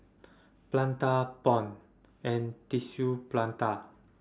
Prata Bomb and Tissue Prata